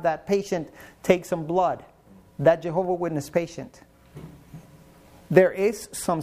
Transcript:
that patient take some blood, that Jehovah Witness patient. There is some